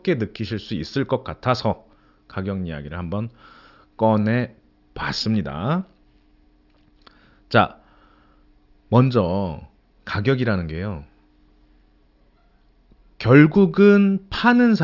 느끼실 수 있을 것 같아서 가격 이야기를 한번 꺼내 봤습니다. 자, 먼저 가격이라는 게요. 결국은 파는